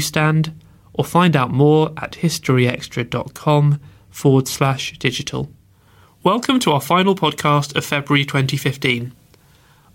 newsstand or find out more at historyextra.com forward slash digital. Welcome to our final podcast of February 2015.